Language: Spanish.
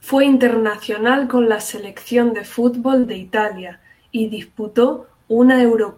Fue internacional con la selección de fútbol de Italia y disputó una